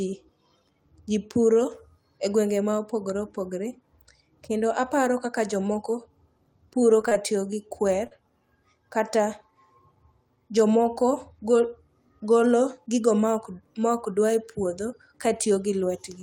ji puro e gwenge ma opogore opogre kendo aparo kaka jomoko puro katiyo gi kwer kata jomoko golo gigo ma ok dwa e puodho katiyo gi lwetgi.